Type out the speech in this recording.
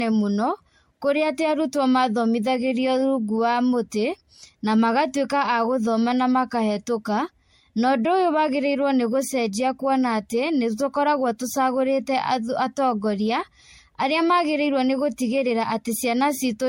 mũno kũrĩa atĩ arutwo mathomithagĩrio rungu wa mũtĩ, na magatuĩka a gũthoma na makahĩtũka. Na ũndũ ũyũ wagĩrĩirũo nĩ gũcenjia kuona atĩ nĩ tũkoragwo tũcagũrĩte atongoria arĩa magĩrĩirũo nĩ gũtigĩrĩra atĩ ciana citũ